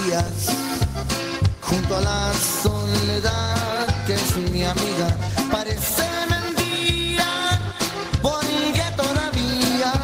días junto a la soledad que es mi amiga, parece mentira, porque todavía